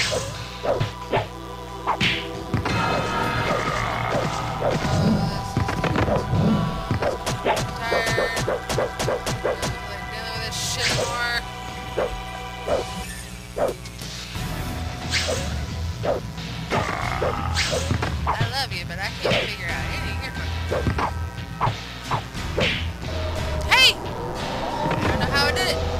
I love you, but I can't figure out anything.